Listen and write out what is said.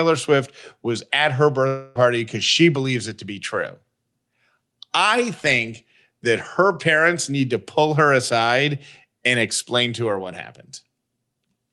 Swift was at her birthday party because she believes it to be true. I think that her parents need to pull her aside and explain to her what happened.